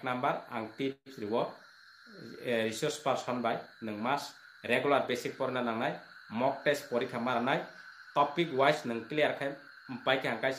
number আং টিপ দিব research person by নং মাছ ৰেগুলাৰ বেচিক পঢ়া নাই মক টেষ্ট পৰীক্ষা মাৰা নাই টপিক ৱাইজ নং ক্লিয়াৰ খাই পাইকে হাংকাই